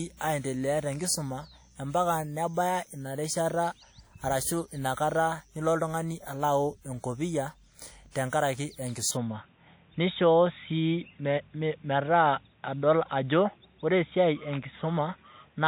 to